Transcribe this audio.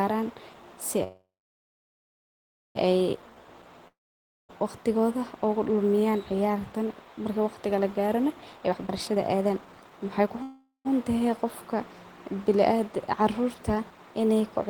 waqtigodha ugudumiyn , marki waqtiha lagarana , waxbarashada adaan . Waxay kuxuntehe in ay wxan